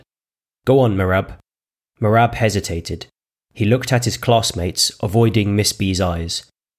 Go on, Marab. Marab hesitated. He looked at his classmates, avoiding Miss B's eyes.